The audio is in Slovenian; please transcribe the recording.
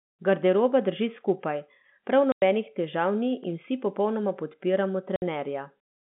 Garderoba drži skupaj, prav nobenih težav ni in vsi popolnoma podpiramo trenerja.